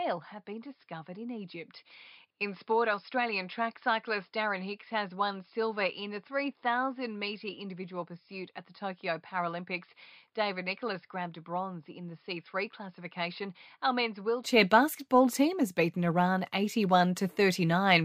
have been discovered in Egypt. In sport, Australian track cyclist Darren Hicks has won silver in the 3,000 metre individual pursuit at the Tokyo Paralympics. David Nicholas grabbed a bronze in the C3 classification. Our men's wheelchair basketball team has beaten Iran 81 to 39.